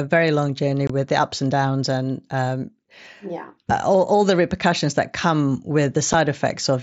a very long journey with the ups and downs and um, yeah uh, all, all the repercussions that come with the side effects of